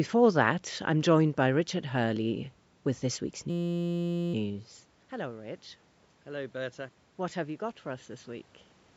before that, I'm joined by Richard Hurley with this week's news. Hello, Rich. Hello, Berta. What have you got for us this week?